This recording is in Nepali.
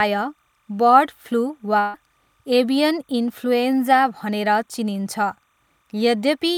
प्रायः 'बर्ड फ्लू' वा 'एभियन इन्फ्लुएन्जा' भनेर चिनिन्छ, यद्यपि